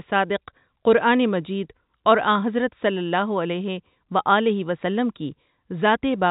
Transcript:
صادق قرآن مجید اور آنحضرت صل اللہ علیہ وآلہ وسلم کی ذات